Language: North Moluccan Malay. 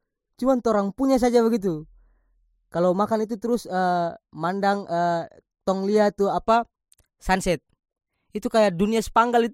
cuman torang punya saja bagitu kalo makan itu trus mandang tong lia itu apa sanset itu kaya dunia spanggal